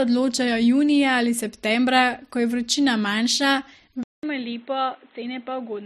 odločajo junija ali septembra, ko je vročina manjša, vreme lepo, cene pa